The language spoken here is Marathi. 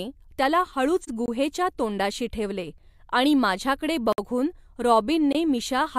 त्याला हळूच गुहेच्या तोंडाशी ठेवले आणि माझ्याकडे बघून रॉबिनने मिशा